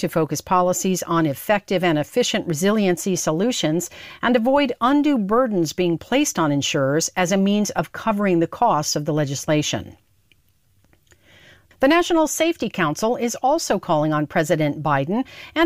to focus policies on effective and efficient resiliency solutions and avoid undue burdens being placed on insurers as a means of covering the costs of the legislation. The National Safety Council is also calling on President Biden and